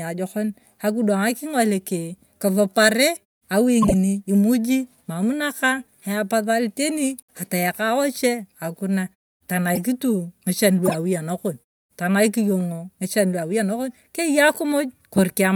ntajokon akidwang king’oliki, kittupari awui ng’ini imuji mam nakang apathai teniateyaka wachie nkuna tanaik tanaik tu ngichan luawui anakon, tanaik yong’o ng’icha luawui anakon, keyei akumuj kori kemam